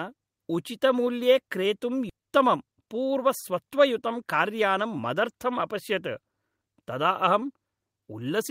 उचितमूल्ये क्रेतुं उत्तमं पूर्वस्वत्वयुतं कार्यानं मदर्थम् अपश्यत् तदा अहं उल्लसितः